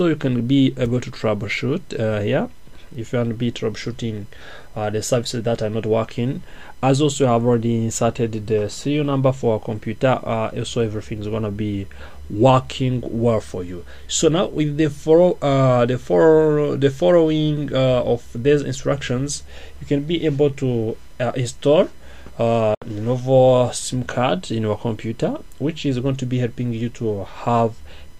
you can be able to troubleshoot uh, here if you want to be troubleshooting uh, the services that are not working as also i've already inserted the serial number for a computer uh, so everything is gonna be working well for you so now with the follow uh, the for the following uh, of these instructions you can be able to uh, install uh, Lenovo SIM card in your computer, which is going to be helping you to have